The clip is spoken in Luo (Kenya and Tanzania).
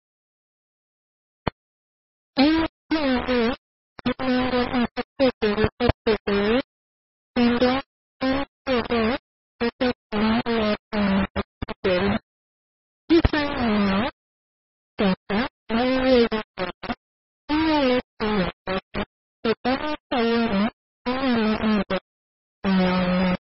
Entiere gi nengo ma opogore opogore kendo entiere gi jok malose ma opogore. Kisanyiewo pesa mar wuoyo godo, inyalo tiyo godo to bang'e korumo inyalo medo nyiewo moko.